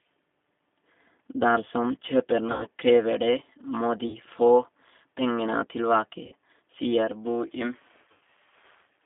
- Dersom kjøperne krever det, må de få pengene tilbake, sier Boym.